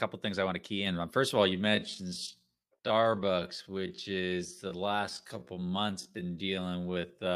couple things I want to key in on. First of all, you mentioned Starbucks, which is the last couple months been dealing with